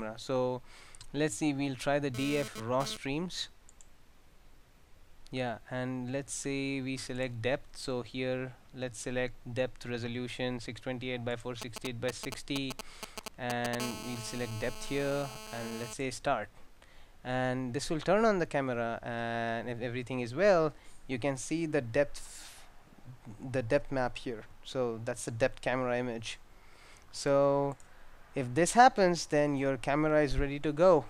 so let's see we'll try the DF raw streams yeah and let's say we select depth so here let's select depth resolution 628 by 468 by 60 and we'll select depth here and let's say start and this will turn on the camera and if everything is well you can see the depth the depth map here so that's the depth camera image so if this happens then your camera is ready to go